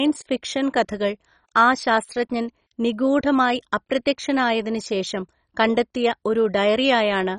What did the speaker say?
science fiction കഥകൾ ആ ശാസ്ത്രജ്ഞൻ നിഗൂഢമായി അപ്രത്യക്ഷനായതിന് ശേഷം കണ്ടെത്തിയ ഒരു ഡയറിയായാണ്